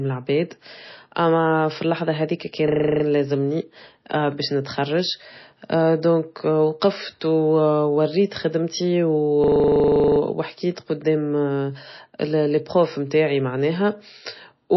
العباد أما في اللحظة هاذيك كان لازمني بيش نتخرج دونك وقفت ووريت خدمتي وحكيت قدام البخوف متاعي معناها